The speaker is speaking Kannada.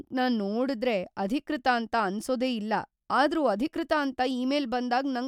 ಲಿಂಕ್ನ ನೋಡುದ್ರೆ ಅಧಿಕೃತ ಅಂತ ಅನ್ಸೋದೇ ಇಲ್ಲ ಆದ್ರೂ ಅಧಿಕೃತ ಅಂತ ಇಮೇಲ್ ಬಂದಾಗ್ ನಂಗ್